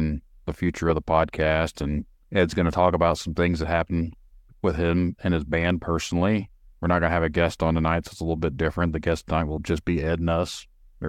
and the future of the podcast, and Ed's gonna talk about some things that happened with him and his band personally. We're not going to have a guest on tonight, so it's a little bit different. The guest tonight will just be Ed and us, or